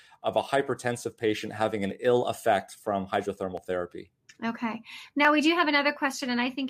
of a hypertensive patient having an ill effect from hydrothermal therapy. Okay. Now we do have another question, and I think